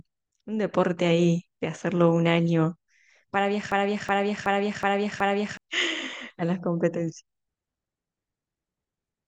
un deporte ahí de hacerlo un año para viajar. a las competencias.